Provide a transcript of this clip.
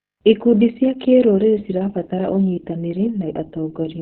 Ikundi cia kĩrũrĩrĩ cirabatara ũnyitanĩri na atongoria.